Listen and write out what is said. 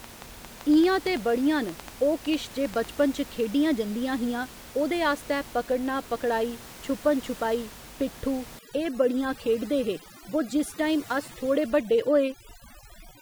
इ'यां ते बड़ियां न ओह् किश जे बचपन च खेढियां जंदियां हियां ओह्दे आस्तै पकड़ना पकड़ाई छुप्पन छुपाई पिट्ठू एह् बड़ियां खेढ़दे हे बो जिस टाईम अस थोह्ड़े बड्डे होये